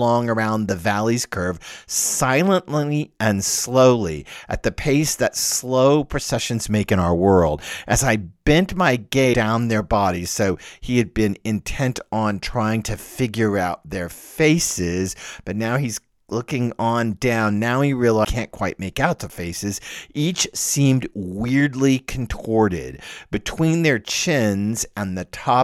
along around the valley's curve silently and slowly at the pace that slow processions make in our world. As I bent my gaze down their bodies, so he had been intent on trying to figure out their faces, but now he's Looking on down, now he realizes can't quite make out the faces. Each seemed weirdly contorted. Between their chins and the tops